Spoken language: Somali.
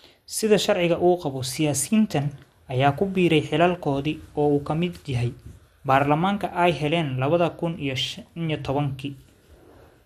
Sida sharciga uu qabo siyaasiyiintan ayaa ku biiray xilalkooda oo uu ka mid yahay baarlamaanka ay heleen lawo kuun iyo shaan iyo tobaanki